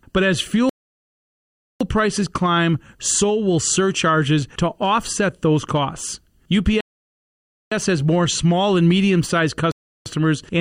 But as fuel prices climb, so will surcharges to offset those costs. UPS has more small and medium sized customers and